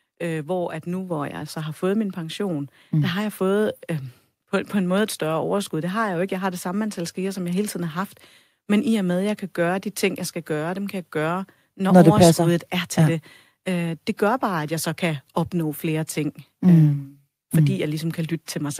Øh, hvor at nu, hvor jeg så har fået min pension, mm. der har jeg fået øh, på, på en måde et større overskud. Det har jeg jo ikke. Jeg har det samme antal skier, som jeg hele tiden har haft. Men i og med, at jeg kan gøre de ting, jeg skal gøre, dem kan jeg gøre, når, når overskuddet passer. er til ja. det. Øh, det gør bare, at jeg så kan opnå flere ting. Mm. Øh, fordi mm. jeg ligesom kan lytte til mig